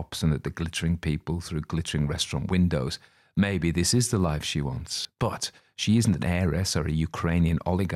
and at the glittering people through glittering restaurant windows. Maybe this is the life she wants. But she isn't an heiress or a Ukrainian